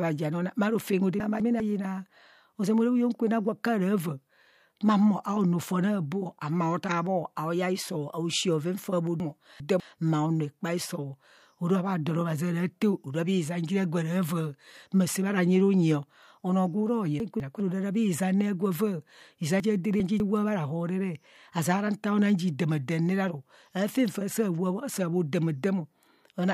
ji ani onang maa rofem hodamana hama yina, ozama ora huyang kwen ne gwa kaarava ma humo aanuu fon abo, ahumo aota bho, aaya hiso, aoshi bhoven fa bhodamọ maa aonuu ekpa iso, ora bha don obhazi ara taao, ara bhizam ji re agwa rạ vạạ ma saa bho ara nyi ru nyi ọ onọọ gworo yina, kwen kwen orara bhizam re a gw vạạ izam ji ja ado rawap bha ra họ re re azara nta aonang ji damadam re aru aafen fa saa wap bho asạạ bho dama damo onong